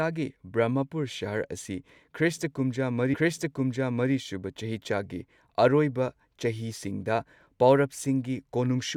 ꯕ꯭ꯔꯍꯃꯄꯨꯔ ꯁꯍꯔ ꯑꯁꯤ ꯈ꯭ꯔꯤꯁꯇ ꯀꯨꯝꯖꯥ ꯃꯔꯤ ꯁꯨꯕ ꯆꯍꯤꯆꯥꯒꯤ ꯑꯔꯣꯏꯕ ꯆꯍꯤꯁꯤꯡꯗ ꯄꯧꯔꯕꯁꯤꯡꯒꯤ ꯀꯣꯅꯨꯡꯁꯨ